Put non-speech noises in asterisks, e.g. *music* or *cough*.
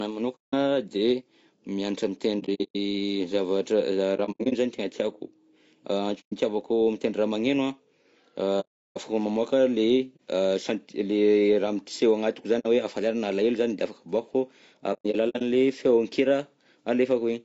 manokana de mianatra mitendry zavatra raha magneno zany tena tiako, antony itiavako mitendry raha magneno an *hesitation* afaka mamoaka le senti- le raha miseho agnatiko zany na hoe hafaliana na alahelo zany de afaka aboakako amin'ny alalan'ny le feon-kira alefako igny.